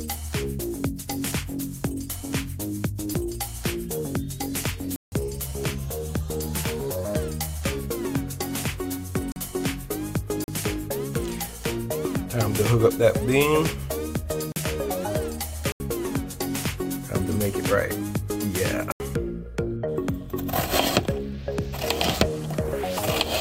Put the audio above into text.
Time to hook up that beam. Time to make it right. Yeah.